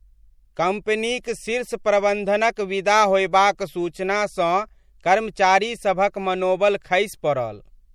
कम्पनीक शीर्ष प्रबन्धनक विदा होयबाक सूचनासँ कर्मचारीसभक मनोबल खसि पड़ल।